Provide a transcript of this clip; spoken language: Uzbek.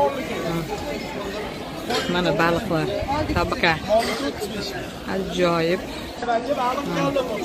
mana baliqlar tabaqa ajoyib